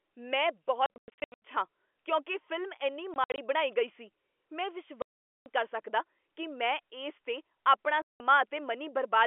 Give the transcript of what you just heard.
ਮੈਂ ਬਹੁਤ ਗੁੱਸੇ ਵਿਚ ਹਾਂ ਕਿਉਂਕਿ ਫ਼ਿਲਮ ਇੰਨੀ ਮਾੜੀ ਬਣਾਈ ਗਈ ਸੀ। ਮੈਂ ਵਿਸ਼ਵਾਸ ਕਰ ਸਕਦਾ ਕੀ ਮੈਂ ਇਸ 'ਤੇ ਆਪਣਾ ਸਮਾਂ ਅਤੇ ਮਨੀ ਬਰਬਾਦ